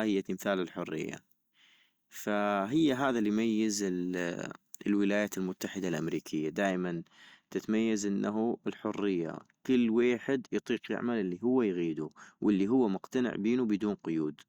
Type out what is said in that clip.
هي تمثال الحرية - فهي هذا اللي يميز الولايات المتحدة الأمريكية ،دائما تتميز انه الحرية كل ويحد يطيق يعمل الي هو يغيدو والي هو مقتنع بينو بدون قيود